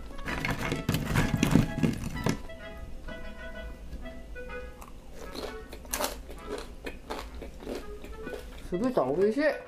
酢豚美味しい